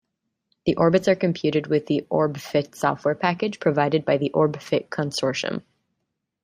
The orbits are computed with the OrbFit software package provided by the OrbFit Consortium.